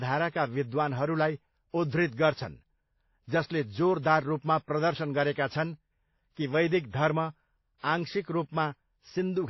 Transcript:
मुख्यधाराका विद्वानहरूलाई उद्धृत गर्छन् जसले 'जोरदार रूपमा प्रदर्शन गरेका छन्' कि वैदिक धर्म आंशिक रूपमा सिन्धु